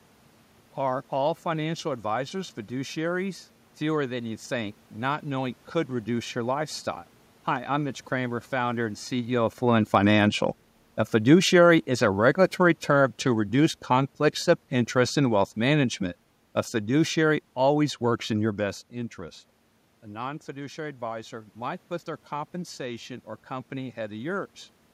Are all financial advisors fiduciaries? Fewer than you think. Not knowing could reduce your lifestyle. Hi, I'm Mitch Kramer, founder and CEO of Fluent Financial. A fiduciary is a regulatory term to reduce conflicts of interest in wealth management. A fiduciary always works in your best interest. A non fiduciary advisor might put their compensation or company ahead of yours